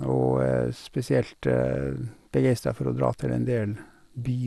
Og er spesielt begeistra for å dra til en del byer.